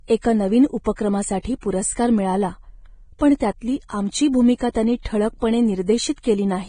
एका नवीन उपक्रमासाठी पुरस्कार मिळाला, पण त्यातली आमची भूमिका त्यांनी ठळकपणे निर्देशित केली नाही,